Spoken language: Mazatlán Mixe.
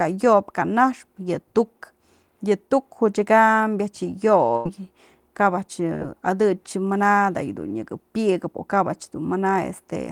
kë yopyë kë naxpë yë tu'uk, yë tu'uk odyëkam a'ax yë yo'oy, kap a'ax yë adëch mana da iuk nëkë pëyikëp o kap dun mana este